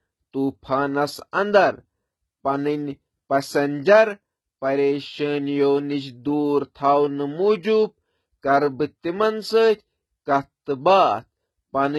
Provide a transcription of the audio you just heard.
صورتہِ حالس منٛز ہوٲئی جہاز چلاوان۔ بہٕ کَرٕ پننِس مُسافِرس سۭتۍ کَتھ، بہٕ وَنَس